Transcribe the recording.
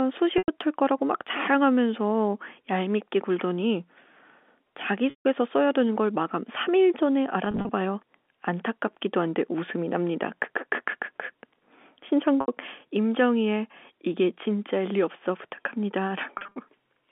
수시 붙을 거라고 막 자랑하면서 얄밉게 굴더니 자기소개서 써야 되는 걸 마감 3일 전에 알았나 봐요. 안타깝기도 한데 웃음이 납니다. 크크크크크크. 신청곡 임정희의 이게 진짜일 리 없어 부탁합니다. 라고.